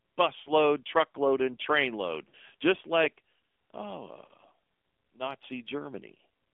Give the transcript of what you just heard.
busload, truckload, and trainload, just like, oh, uh, Nazi Germany.